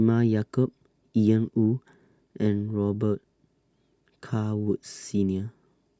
Yacob Ian Woo and Robet Carr Woods Senior